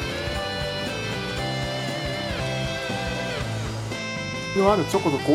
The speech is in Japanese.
のあるチョコとコ